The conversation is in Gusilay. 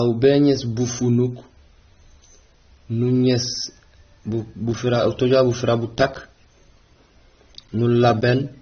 aw béŋéés bufunuk, nuŋéés bufira utooj wara bufira butak nalabéén